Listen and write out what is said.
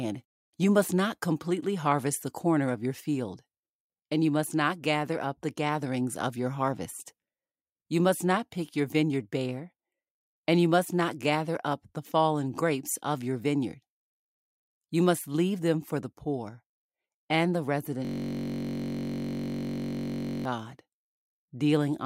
land, you must not completely harvest the corner of your field, and you must not gather up the gatherings of your harvest. You must not pick your vineyard bare, and you must not gather up the fallen grapes of your vineyard. You must leave them for the poor and the resident God. Dealing